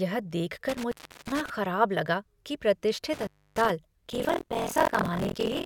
यह देख कर खराब लगा कि प्रतिष्ठित केवल पैसा कमाने के लिए